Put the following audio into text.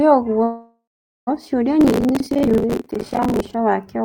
Ona-kũrĩoũguo cioria nyingĩ nĩciĩyumĩrĩtie cia mũico wake